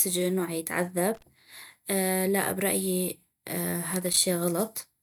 وعيتعذب لا برايي هذا الشي غلط